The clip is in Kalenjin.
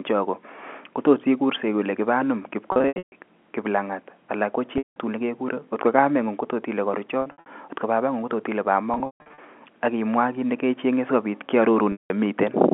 kotos igurse ile kipanum, kipkoech, kiplang'at anan ko chi agetul nekegur. Kotko kameng'ung kototile karuchon kotko babang'ung' kotot ile bamung'o akimwa kit negecheng'e sikobit kiarorun miten.